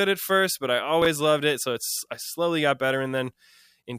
good at first, but I always loved it. So it's I slowly got better. And then in